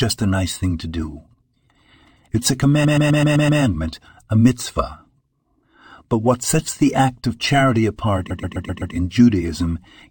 just a nice thing to do, it's a commandment, a mitzvah, but what sets the act of charity apart in Judaism